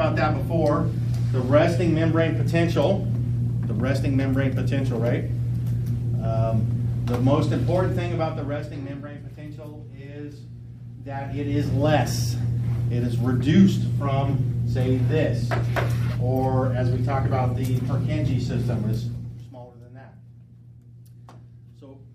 membrane potential, the resting membrane potential, right? Um, the most important thing about the resting membrane potential is that it is less. It is reduced from, say, this, or as we talk about the Purkinje system, is smaller than that. So